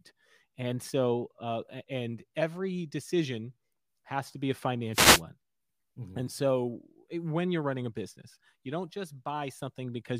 and so uh, and every decision has to be a financial one mm-hmm. and so when you're running a business you don't just buy something because